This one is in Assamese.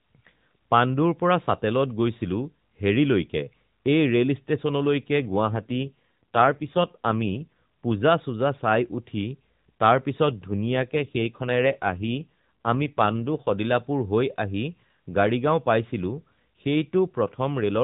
পাণ্ডুৰ পৰা চাতেলত গৈছিলোঁ হেৰিলৈকে এই ৰে'ল ষ্টেচনলৈকে গুৱাহাটী তাৰ পিছত আমি পূজা-চূজা চাই উঠি তাৰ পিছত ধুনীয়াকে সেইখনেৰে আহি আমি পাণ্ডু শদিলাপুৰ হৈ আহি গাড়ীগাঁও পাইছিলোঁ, সেইটো প্ৰথম ৰে'লৰ